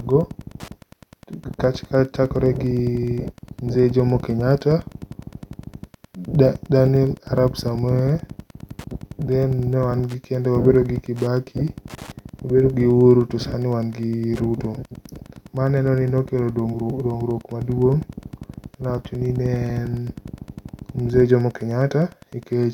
go, ka chakore gi mzee Jomo Kenyatta, Daniel Arap Samoe, then nw wan gi kendo, Uhuru gi Kibaki, Uhuru gi Uhuru to sani wan gi Ruto. Ma neno ni nokelo dongruok maduong' dawach ni en mzee Jomo Kenyatta nikech